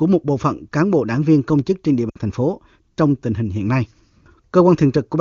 của một bộ phận cán bộ đảng viên công chức trên địa bàn thành phố trong tình hình hiện nay. Cơ quan thường trực của